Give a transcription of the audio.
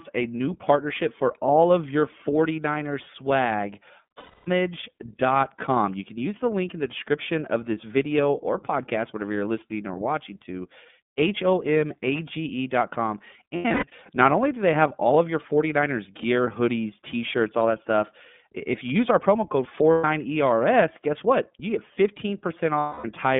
a new partnership for all of your 49ers swag homage.com. You can use the link in the description of this video or podcast, whatever you're listening or watching to. H O M A G E dot com. And not only do they have all of your 49ers gear, hoodies, t shirts, all that stuff, if you use our promo code 49ERS, guess what? You get 15% off entire